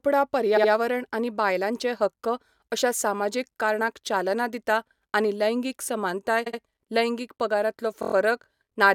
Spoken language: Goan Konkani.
चोपडा पर्यावरण आनी बायलांचे हक्क अशा समाजीक कारणांक चालना दिता आनी लैंगिक समानताय, लैंगिक पगारांतलो फरक,